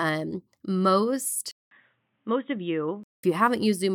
um, most most of you, if you haven't used Zoom